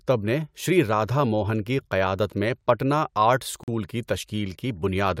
مکتب نے شری رادھا موہن کی قیادت میں پٹنہ آرٹ اسکول کی تشکیل کی بنیاد